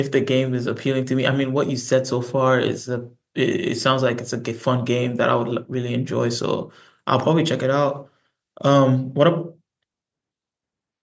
if the game is appealing to me. I mean, what you said so far is a it, it sounds like it's a g- fun game that I would l- really enjoy, so I'll probably check it out. Um, what up?